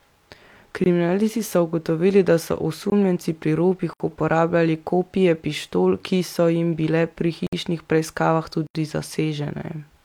Kriminalisti so ugotovili, da so osumljenci pri ropih uporabljali kopije pištol, ki so jim bile pri hišnih preiskavah tudi zasežene.